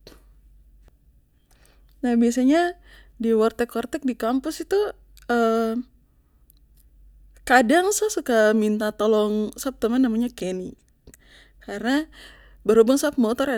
nah biasanya di warteg warteg di kampus tuh kadang sa suka minta tolong sap teman namanya keni karna berhubung sa motor